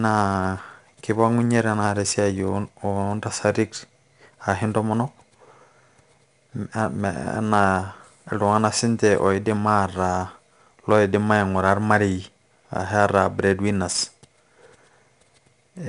naa kipang'unyie tenakata esiai oontasatik aahu intomonok enaa iltung'anak siinche oidim ataa loidim aing'ura ilmarei arashu ataa bread winners